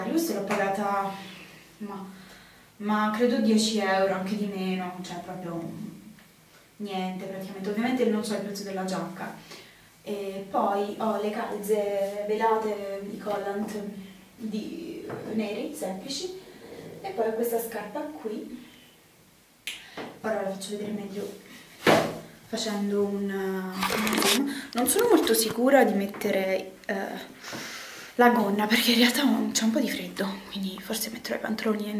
l'ho pagata ma, ma, credo 10 euro, anche di meno, cioè proprio niente praticamente, ovviamente non so il prezzo della giacca. E poi ho le calze velate di collant di eh, neri, semplici, e poi ho questa scarpa qui, ora la faccio vedere meglio facendo un, eh, Non sono molto sicura di mettere... Eh, la gonna perché in realtà c'è un po' di freddo quindi forse metterò i pantaloni